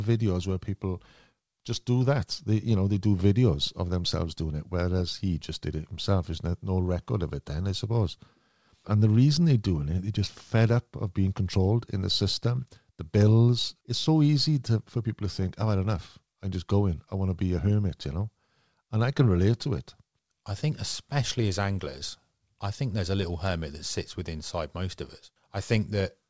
videos where people just do that. They, you know, they do videos of themselves doing it, whereas he just did it himself. There's no record of it then, I suppose. And the reason they're doing it, they're just fed up of being controlled in the system, the bills. It's so easy to, for people to think, oh, I've had enough. I'm just going. I want to be a hermit, you know? And I can relate to it. I think, especially as anglers, I think there's a little hermit that sits within inside most of us. I think that